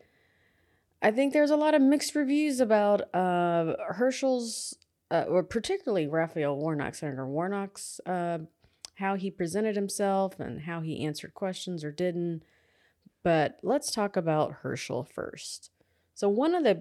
I think there's a lot of mixed reviews about uh, Herschel's, uh, or particularly Raphael Warnock, Senator Warnock's, uh, how he presented himself and how he answered questions or didn't. But let's talk about Herschel first. So, one of the